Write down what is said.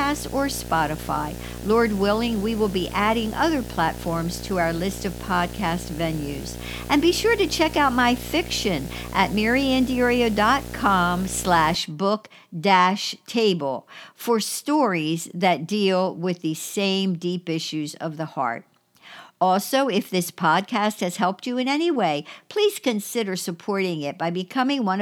or Spotify. Lord willing, we will be adding other platforms to our list of podcast venues. And be sure to check out my fiction at mariannediorio.com slash book dash table for stories that deal with the same deep issues of the heart. Also, if this podcast has helped you in any way, please consider supporting it by becoming one